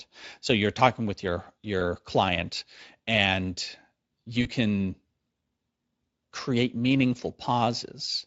So you're talking with your your client and you can create meaningful pauses